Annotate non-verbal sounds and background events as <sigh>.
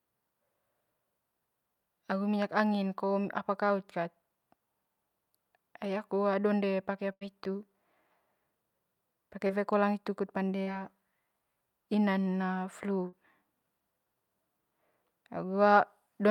agu minyak angkin ko appa kaut kat ai aku donde pake apa hitu pake wae kolang hitu kut pande inan flu. agu <hesitation>